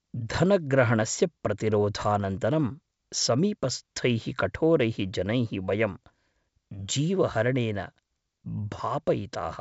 धनग्रहणस्य प्रतिरोधानन्तरं समीपस्थैः कठोरैः जनैः वयं जीवहरणेन भापयिताः।